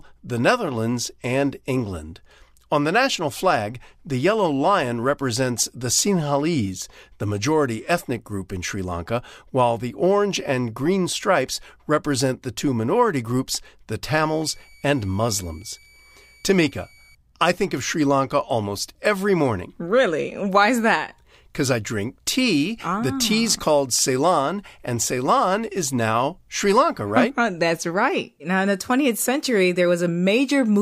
the Netherlands, and England. On the national flag, the yellow lion represents the Sinhalese, the majority ethnic group in Sri Lanka, while the orange and green stripes represent the two minority groups, the Tamils and Muslims. Tamika, I think of Sri Lanka almost every morning. Really? Why is that? because I drink tea. Ah. The tea's ah. called Ceylon, and Ceylon is now Sri Lanka, right? That's right. Now, in the 20th century, there was a major